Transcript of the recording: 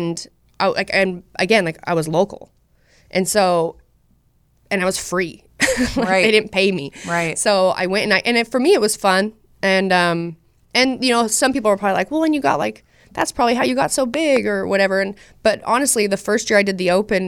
I, and again like I was local, and so, and I was free. right. They didn't pay me. Right. So I went and I and it, for me it was fun and um and you know some people were probably like well and you got like that's probably how you got so big or whatever and but honestly the first year I did the open